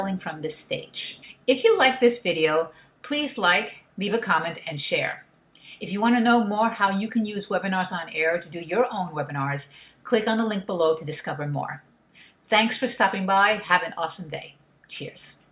from this stage. If you like this video, please like, leave a comment, and share. If you want to know more how you can use webinars on air to do your own webinars, click on the link below to discover more. Thanks for stopping by. Have an awesome day. Cheers.